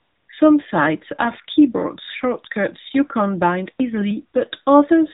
Some sites have keyboard shortcuts you can bind easily, but others